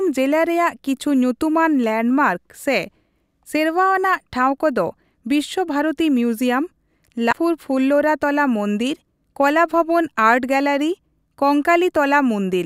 ᱡᱤᱞᱟ ᱨᱮᱭᱟᱜ ᱠᱤᱪᱷᱩ ᱧᱩᱛᱩᱢᱟᱱ ᱞᱮᱱᱰᱢᱟᱨᱠ ᱥᱮ ᱥᱮᱨᱣᱟᱱᱟᱜ ᱴᱷᱟᱶ ᱠᱚᱫᱚ ᱵᱤᱥᱥᱚᱵᱷᱟᱨᱚᱛᱤ ᱢᱤᱣᱡᱤᱭᱟᱢ, ᱞᱟᱵᱷᱯᱩᱨ ᱯᱷᱩᱞᱞᱚᱨᱟ ᱛᱚᱞᱟ ᱢᱩᱱᱫᱤᱞ, Kala Bhavan art gallery, Kankalitala ᱢᱩᱱᱫᱤᱞ